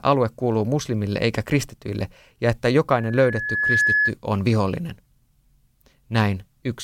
alue kuuluu muslimille eikä kristityille ja että jokainen löydetty kristitty on vihollinen. Näin yksi